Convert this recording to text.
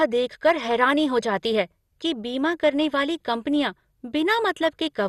देखकर हैरानी हो जाती है कि बीमा करने वाली कंपनियाँ बिना मतलब के